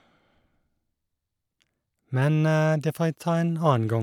Men det får en ta en annen gang,